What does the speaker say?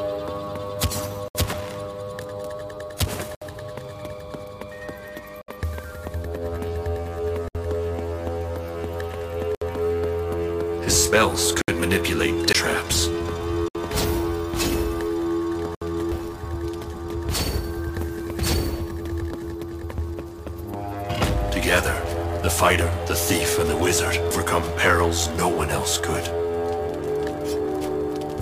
His spells could manipulate traps. good.